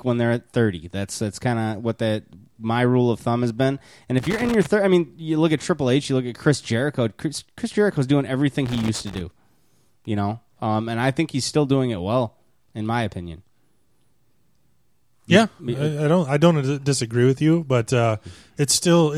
when they're at 30. That's that's kind of what that my rule of thumb has been. And if you're in your third, I mean, you look at Triple H, you look at Chris Jericho. Chris, Chris Jericho's doing everything he used to do, you know, um, and I think he's still doing it well, in my opinion. Yeah, I, I don't. I don't disagree with you, but uh, it's still